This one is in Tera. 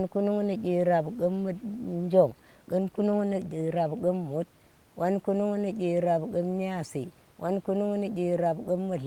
kunung ni qirap kunung qum njong, whon kunung ni qirap qum mut, whon kunung ni qirap qum myiyasi, whon kunung ni qirap qum